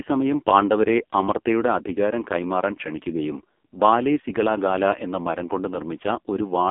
സമയം പാണ്ഡവരെ അമർത്തയുടെ അധികാരം കൈമാറാൻ ക്ഷണിക്കുകയും ബാലെ സിഗള ഗാല എന്ന മരം കൊണ്ട് നിർമ്മിച്ച ഒരു